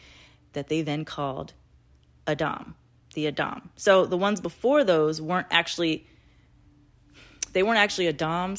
that they then called Adam the Adam. So the ones before those weren't actually they weren't actually Adams,